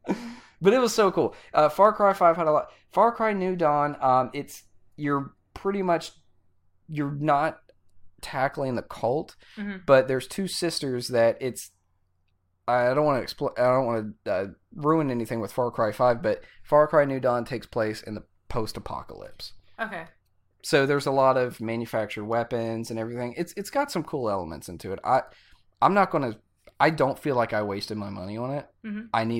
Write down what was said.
but it was so cool. Uh, Far Cry Five had a lot. Far Cry New Dawn. Um, it's you're pretty much you're not tackling the cult, mm-hmm. but there's two sisters that it's. I don't want to explain. I don't want to uh, ruin anything with Far Cry Five, but Far Cry New Dawn takes place in the post-apocalypse. Okay. So there's a lot of manufactured weapons and everything. It's it's got some cool elements into it. I I'm not going to I don't feel like I wasted my money on it. Mm-hmm. I need